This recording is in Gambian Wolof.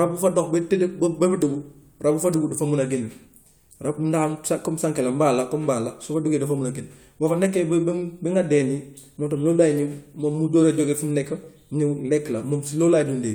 rab bu fa dox ba tëdd ba ba nga dugg rab bu fa dugg du fa mun a génn rab mbaal comme sànke la mbaal la comme mbaal la su fa duggee doo fa mun a génn boo fa nekkee ba ba ba nga dee nii moom tamit noonu lay ñëw moom mu doog a jógee fu mu nekk ñëw lekk la moom si loolu lay dundee